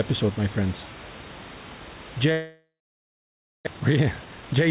episode, my friends. Jay, Jay,